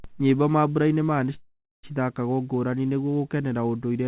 Nyĩmbo mambũrainĩ maya nĩcithakagwo ngũrani nĩguo gũkenera ũndũire